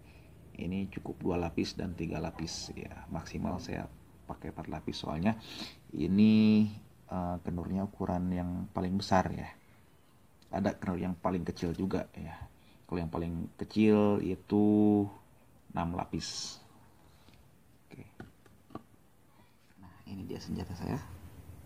ini cukup dua lapis dan tiga lapis ya maksimal saya pakai empat lapis soalnya ini uh, kenurnya ukuran yang paling besar ya ada kenur yang paling kecil juga ya kalau yang paling kecil itu enam lapis ya senjata saya